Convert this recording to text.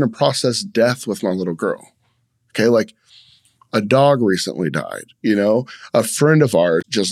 to process death with my little girl. Okay, like a dog recently died, you know, a friend of ours just